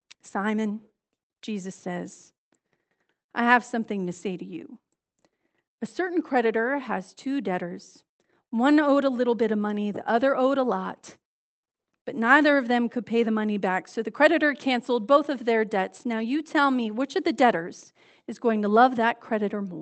Simon Jesus says I have something to say to you a certain creditor has two debtors. One owed a little bit of money, the other owed a lot, but neither of them could pay the money back. So the creditor canceled both of their debts. Now you tell me which of the debtors is going to love that creditor